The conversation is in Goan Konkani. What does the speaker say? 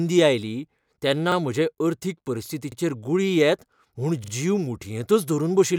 मंदी आयली तेन्ना म्हजे अर्थीक परिस्थितीचेर गुळी येत म्हूण जीव मुठयेंतच धरून बशिल्लों